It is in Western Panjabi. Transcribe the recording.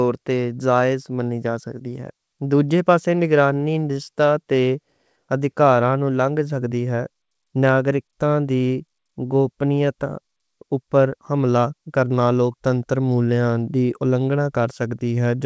طور تے جائز منی جا سکتی ہے۔ دوجے پاسے نگرانی نسبت تے ادھیکاراں نوں لنگھ سکتی ہے، ناگرکاں دی گوپنیتا اُپر حملہ کرنا، لوکتنتر مولیاں دی اُلانگھنا کر سکتی ہے۔